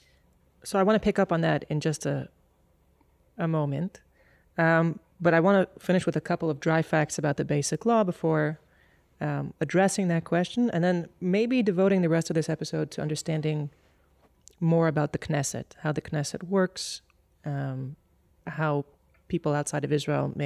So I want to pick up on that in just a, a moment. Um, but I want to finish with a couple of dry facts about the basic law before um, addressing that question, and then maybe devoting the rest of this episode to understanding more about the Knesset, how the Knesset works, um, how people outside of Israel